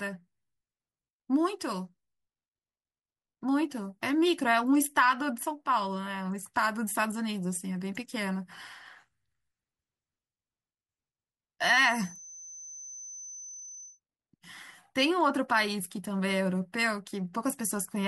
Muito, muito. É micro, é um estado de São Paulo, né? Um estado dos Estados Unidos, assim, é bem pequeno. É, tem um outro país que também é europeu, que poucas pessoas conhecem,